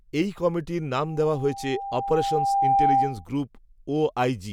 এই কমিটির নাম দেওয়া হয়েছে অপারেশনস ইন্টেলিজেন্স গ্রুপ ওআইজি